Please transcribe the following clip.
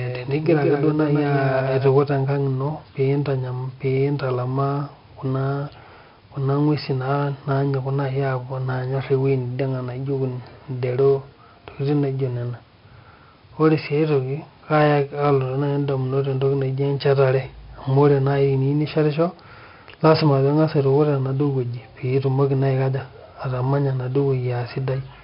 tenigira ake naaji aa aitukut enkang ino pee intalamaa kuna nguesin naanyiku naaji aajing ewueji neidinga naijo kunen. idero, ntokitin naijo nena. ore sii aitoki kaalotu naaji damunot entoki naijo enchetare. amu ore naaji teniyieu nishetisho naa lasima pee ingas aitukut ine wueji. pee itumoki naa